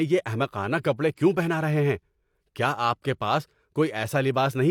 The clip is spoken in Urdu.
یہ احمقانہ کپڑے کیوں پہنا رہے ہیں؟ کیا آپ کے پاس کوئی ایسا لباس نہیں